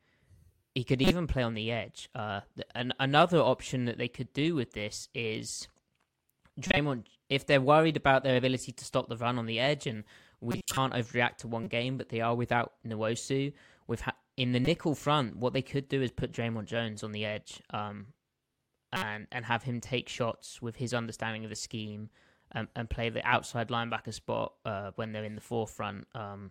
he could even play on the edge. Uh, and another option that they could do with this is Dre'Mont. If they're worried about their ability to stop the run on the edge, and we can't overreact to one game, but they are without Nwosu. With ha- in the nickel front, what they could do is put Dre'Mont Jones on the edge, um, and and have him take shots with his understanding of the scheme, and, um, and play the outside linebacker spot uh, when they're in the forefront. Um,